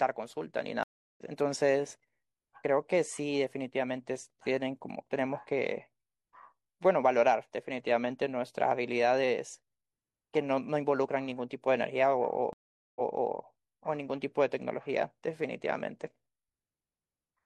consulta ni nada, entonces creo que sí, definitivamente es- tienen como, tenemos que bueno, valorar definitivamente nuestras habilidades que no, no involucran ningún tipo de energía o, o, o- o ningún tipo de tecnología, definitivamente.